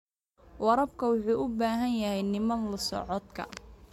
Waraabka wuxuu u baahan yahay nidaam la socodka.